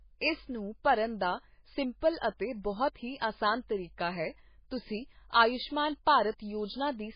ਇਸ ਨੂੰ ਭਰਨ ਦਾ ਸਿੰਪਲ ਅਤੇ ਬਹੁਤ ਹੀ ਆਸਾਨ ਤਰੀਕਾ ਹੈ, ਤੁਸੀਂ ਆਯੂਸ਼ਮਾਨ ਭਾਰਤ ਯੋਜਨਾ ਦੀ